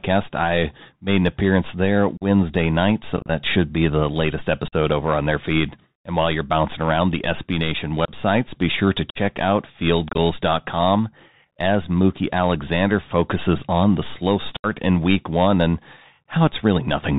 podcast. I made an appearance there Wednesday night, so that should be the latest episode over on their feed. And while you're bouncing around the SB Nation websites, be sure to check out fieldgulls.com as Mookie Alexander focuses on the slow start in week one and how it's really nothing